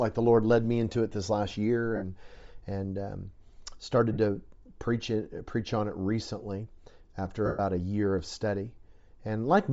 like the Lord led me into it this last year, and and um, started to preach it, preach on it recently, after about a year of study, and like